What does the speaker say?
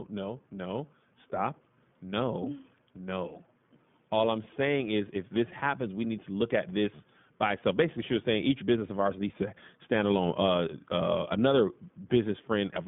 no, no, stop, no, no. All I'm saying is, if this happens, we need to look at this by itself. Basically, she was saying each business of ours needs to stand alone. Uh, uh, another business friend of